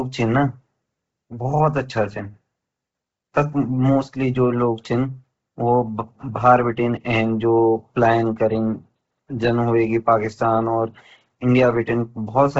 छिन उ भोत अच्छा छिन तख मोस्टली जु लोग छिन वो भैर बटिन आया पलायन करि जन वेगि पाकिस्तान इंडिया बटिन भोत